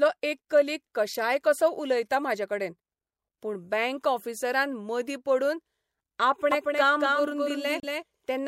एक कलिग कशायकसो उलयलो म्हाजेकडेन, पूण बँक ऑफिसरान मदीं पडून आपणें काम करून दिलें तेन्ना